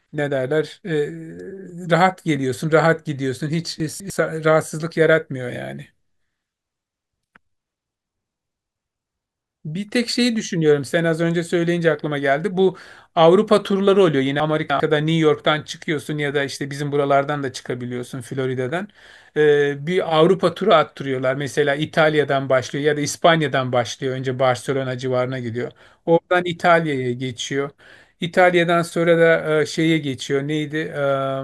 ne derler e, rahat geliyorsun, rahat gidiyorsun. Hiç e, sa- rahatsızlık yaratmıyor yani. Bir tek şeyi düşünüyorum. Sen az önce söyleyince aklıma geldi. Bu Avrupa turları oluyor. Yine Amerika'da New York'tan çıkıyorsun ya da işte bizim buralardan da çıkabiliyorsun Florida'dan. E, bir Avrupa turu attırıyorlar. Mesela İtalya'dan başlıyor ya da İspanya'dan başlıyor. Önce Barcelona civarına gidiyor. Oradan İtalya'ya geçiyor. İtalya'dan sonra da e, şeye geçiyor. Neydi?